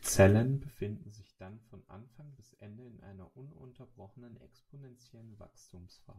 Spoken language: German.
Zellen befinden sich dann von Anfang bis Ende in einer ununterbrochenen exponentiellen Wachstumsphase.